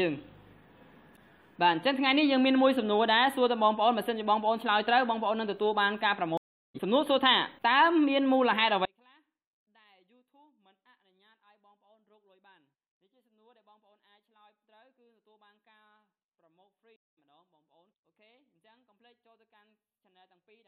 ើងបាទអញ្ចឹងថ្ងៃនេះយើងមានមួយសំណួរដែរសួរទៅបងប្អូនបើសិនជាបងប្អូនឆ្លើយត្រូវបងប្អូននឹងទទួលបានការប្រម៉ូសំណួរសួរថាតើមានមូលហេតុអ្វីខ្លះដែល YouTube មិនអនុញ្ញាតឲ្យបងប្អូនរកលុយបាននេះជាសំណួរដែលបងប្អូនអាចឆ្លើយត្រូវគឺទទួលបានការ promote free ម្ដងបងប្អូនអូខេអញ្ចឹងកុំភ្លេចចូលទៅកាន់ channel ទាំងពីរ